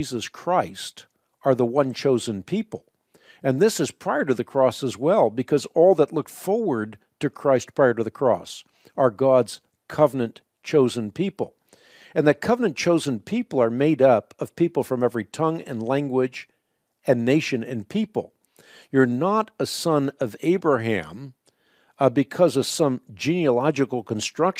Jesus Christ are the one chosen people. And this is prior to the cross as well, because all that looked forward to Christ prior to the cross are God's covenant chosen people. And that covenant chosen people are made up of people from every tongue and language and nation and people. You're not a son of Abraham uh, because of some genealogical construction.